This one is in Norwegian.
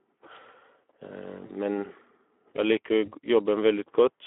Men jeg liker g jobben veldig godt.